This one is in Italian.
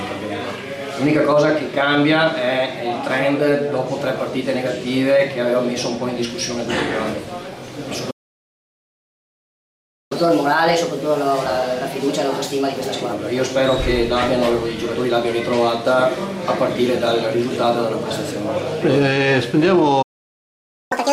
L'unica cosa che cambia è il trend dopo tre partite negative che aveva messo un po' in discussione tutti gli soprattutto il morale e soprattutto la, la fiducia e l'autostima di questa squadra. Io spero che Damiano i giocatori l'abbiano ritrovata a partire dal risultato della prestazione. Eh, spendiamo per